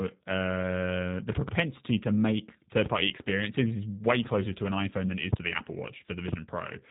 uh, the propensity to make third-party experiences is way closer to an iPhone than it is to the Apple Watch for the Vision Pro.